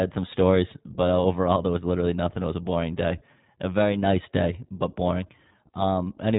had some stories, but uh, overall there was literally nothing. It was a boring day, a very nice day, but boring. Um,